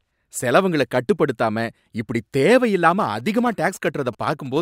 செலவுங்கள கட்டுப்படுத்தாம இப்படி தேவையில்லாம அதிகமா டேக்ஸ் கட்டுறத பார்க்கும்போது